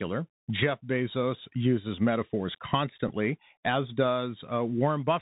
Jeff Bezos uses metaphors constantly, as does uh, Warren Buffett